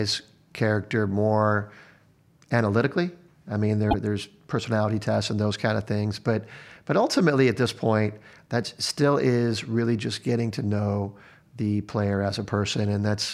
character more analytically. I mean, there, there's personality tests and those kind of things, but but ultimately at this point, that still is really just getting to know the player as a person, and that's